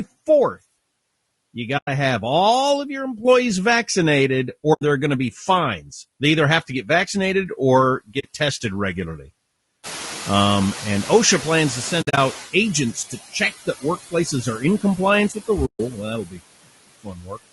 4th. You got to have all of your employees vaccinated or there are going to be fines. They either have to get vaccinated or get tested regularly. Um, and OSHA plans to send out agents to check that workplaces are in compliance with the rule. Well, that'll be fun work.